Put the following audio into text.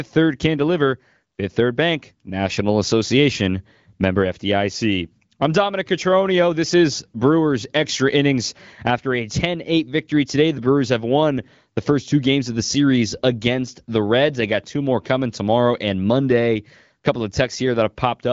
Third can deliver. Fifth Third Bank, National Association, member FDIC. I'm Dominic Cotroneo. This is Brewers Extra Innings. After a 10 8 victory today, the Brewers have won the first two games of the series against the Reds. They got two more coming tomorrow and Monday couple of texts here that have popped